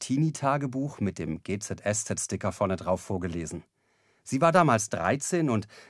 Teenie-Tagebuch mit dem GZSZ-Sticker vorne drauf vorgelesen. Sie war damals 13 und